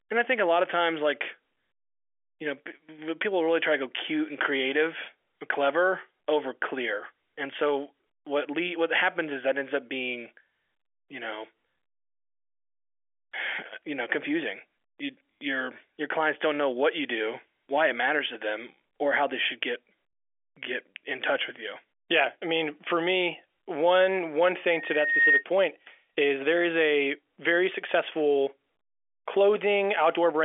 And I think a lot of times like you know, people really try to go cute and creative, clever over clear. And so what le- what happens is that ends up being, you know, you know, confusing. You, your your clients don't know what you do, why it matters to them, or how they should get get in touch with you. Yeah, I mean, for me, one one thing to that specific point is there is a very successful clothing outdoor brand.